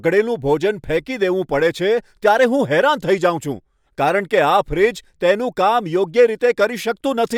બગડેલું ભોજન ફેંકી દેવું પડે છે ત્યારે હું હેરાન થઈ જાઉં છું કારણ કે આ ફ્રિજ તેનું કામ યોગ્ય રીતે કરી શકતું નથી!